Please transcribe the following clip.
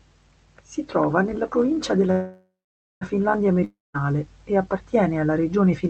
Si trova nella provincia della Finlandia meridionale e appartiene alla regione